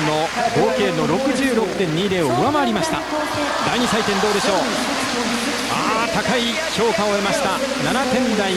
の合計の66.20を上回りました第2採点どうでしょうああ高い評価を得ました7点台